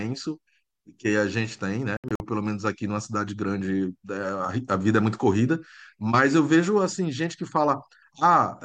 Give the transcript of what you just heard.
intenso que a gente tem, né? Eu, pelo menos aqui numa cidade grande, é, a, ri- a vida é muito corrida, mas eu vejo, assim, gente que fala: Ah,